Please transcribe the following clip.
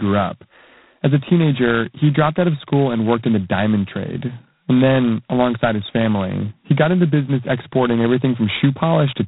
grew up. As a teenager, he dropped out of school and worked in the diamond trade. And then, alongside his family, he got into business exporting everything from shoe polish to